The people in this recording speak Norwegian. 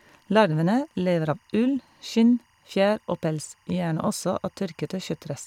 Larvene lever av ull , skinn, fjær og pels, gjerne også av tørkete kjøttrester.